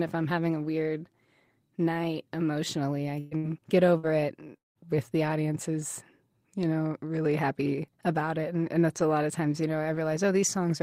if I'm having a weird night emotionally, I can get over it with the audience's you know, really happy about it. And, and that's a lot of times, you know, I realize, oh, these songs